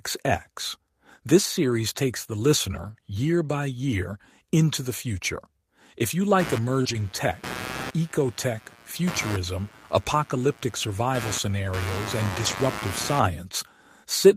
20XX. This series takes the listener, year by year, into the future. If you like emerging tech, ecotech, futurism, apocalyptic survival scenarios, and disruptive science, sit